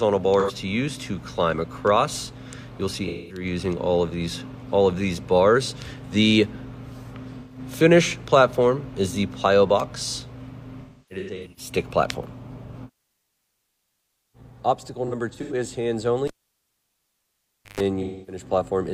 bars to use to climb across. You'll see using all of these all of these bars. The finish platform is the plyo box and it is a stick platform. Obstacle number two is hands only. and platform